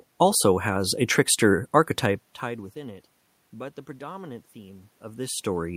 also has a trickster archetype tied within it, but the predominant theme of this story